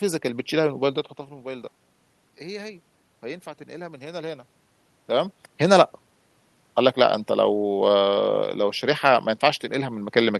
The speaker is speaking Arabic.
الفيزيكال بتشيلها من الموبايل ده تحطها في الموبايل ده هي هي فينفع تنقلها من هنا لهنا تمام هنا قال لك لا انت لو آه، لو الشريحه ما ينفعش تنقلها من مكان